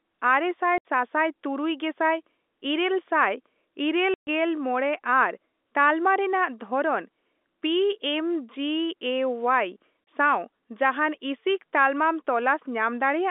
ᱟᱨᱮ ᱥᱟᱭ ᱥᱟᱥᱟᱭ ᱛᱩᱨᱩᱭ ᱜᱮᱥᱟᱭ ᱤᱨᱟᱹᱞ ᱥᱟᱭ ᱤᱨᱟᱹᱞ ᱜᱮᱞ ᱢᱚᱬᱮ ᱟᱨ ᱛᱟᱞᱢᱟ ᱨᱮᱱᱟᱜ ᱫᱷᱚᱨᱚᱱ ᱯᱤᱮᱢᱡᱮᱮᱳᱣᱟᱭ ᱥᱟᱶ ᱡᱟᱦᱟᱱ ᱤᱥᱤᱠ ᱛᱟᱞᱢᱟᱢ ᱛᱚᱞᱟᱥ ᱧᱟᱢ ᱫᱟᱲᱮᱭᱟᱜᱼᱟ